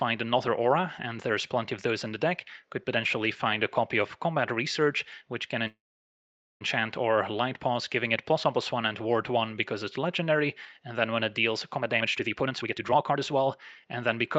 find another aura, and there's plenty of those in the deck, could potentially find a copy of Combat Research, which can enchant or Light Paws, giving it plus one plus one and ward one 1 because it's legendary, and then when it deals combat damage to the opponent, we get to draw a card as well, and then because